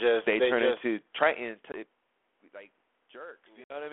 just they, they turn just, into try and t- like jerks. You what I mean?